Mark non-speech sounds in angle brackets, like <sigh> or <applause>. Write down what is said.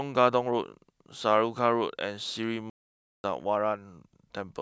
Katong Road Saraca Road and Sri <unintelligible> Temple